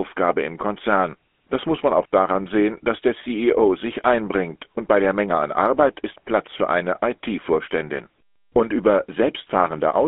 Aufgabe im Konzern. Das muss man auch daran sehen, dass der CEO sich einbringt, und bei der Menge an Arbeit ist Platz für eine IT-Vorständin. Und über selbstfahrende